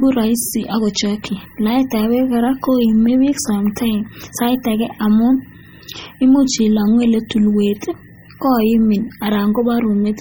roisi ak ichooki. Laetab beek kora ko iimebik sometimes saait age amun imuch ilong'u ole tulwet ii koimin anan koborun metit.